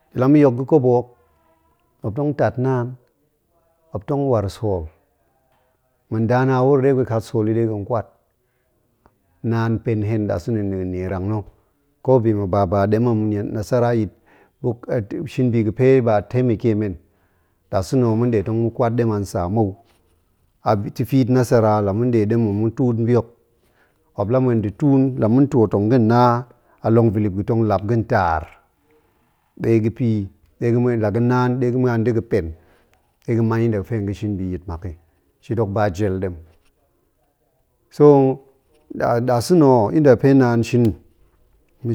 la ma̱ yok ga̱ kobo hok, muop tong tat naan, muop tong war sool. ma̱n da na̱ a wuro ɗe ga̱ kat sool i de ga̱n kwat. naan pen hen nɗasa̱na̱ nɗin nierang na̱, ko bi ma̱ ba-ba ɗem a nasara i shin bi ga̱ pe ba taimake men, nasa̱na ho ma̱n ɗe tong ma̱ kwat ɗem an saa mou, a tifiit nasara, la ma̱n ɗe ɗem, tong ma̱ tuun bi, la muop ma̱en da̱ tuun, la ma̱n twoot, tong ga̱n na a longvilip ga̱ tong lap ga̱n taar, ɗe ga̱ pa̱ i, la ga̱ na, ɗe ga̱ ma̱an i da̱ ga̱ pen, ɗe ga̱ man inda ga̱ fe ga̱ shin i yit mak i, shit hok ba jel ɗem. so, ɗa-ɗasa̱na̱ ho inda ga̱ fe naan shin, ma̱